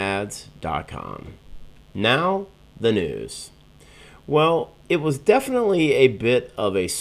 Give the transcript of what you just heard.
perm-ads.com. Now, the news. Well, it was definitely a bit of a